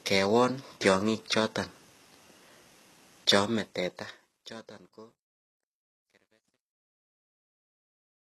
kewon tiong'ik cheome teta choton ko kerbesik